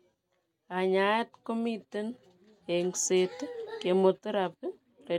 Kanyaeet komiten eng'seet, chemoteraphy,